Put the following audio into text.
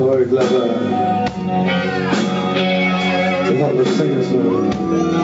Corey Glover, to help us sing this little